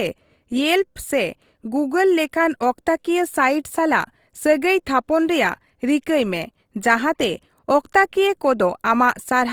ᱤᱭᱮᱞᱯᱚ ᱥᱮ ᱜᱩᱜᱚᱞ ᱞᱮᱠᱟᱱ ᱚᱠᱛᱟᱠᱤᱭᱟᱹ ᱥᱟᱭᱤᱴ ᱥᱟᱞᱟᱜ ᱥᱟᱹᱜᱟᱹᱭ ᱛᱷᱟᱯᱚᱱ ᱨᱮᱭᱟᱜ ᱨᱤᱠᱟᱹᱭ ᱢᱮ ᱡᱟᱸᱦᱟᱛᱮ ᱚᱠᱛᱟᱠᱤᱭᱟᱹ ᱠᱚᱫᱚ ᱟᱢᱟᱜ ᱥᱟᱨᱦᱟᱣ